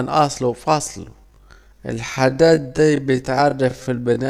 أصله وفاصله، الحاجات دي بتعرف البني